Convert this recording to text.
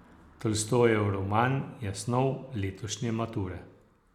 Tolstojev roman je snov letošnje mature.